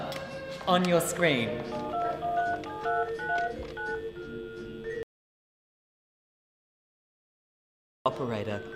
on your screen. operator